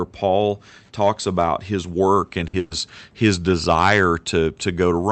Paul talks about his work and his, his desire to, to go to